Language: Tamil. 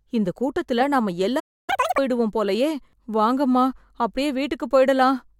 இந்த கூட்டத்தில நாம எல்லாரும் தொலைஞ்சு போயிடுவோம் போலயே, வாங்கம்மா அப்படியே வீட்டுக்குப் போய்டலாம்.